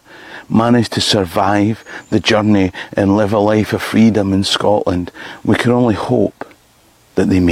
managed to survive the journey and live a life of freedom in Scotland we can only hope that they